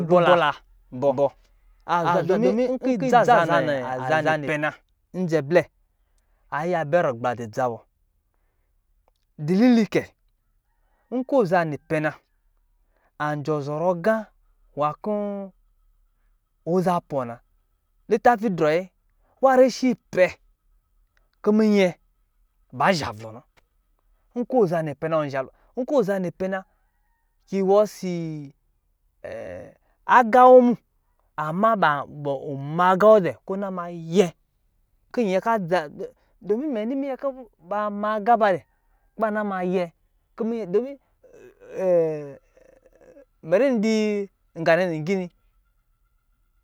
rubɔ la domi nkɔ dza za nipɛna isɛ blɛ ayiya bɛ rugbla di dza bɔ dilili kɛ nkɔ ɔza nipɛ na anjɔɔ zɔrɔ aga nwa kɔ ɔza pɔ na lita, fi ayi nwa rishi pɛ kɔ miyɛ ba zhavlɔ na nkɔ ɔza nipɛ na ɔzha nkɔ zani pɛ na iwɔ ɔsɔ agawɔ ama wɔ ma aga wɔ dɛ kɔ na mayɛ domi mɛ ni miyɛ kɔ ba maga bɛ na mayɛ beri ndi yi nga nɛ lungi ni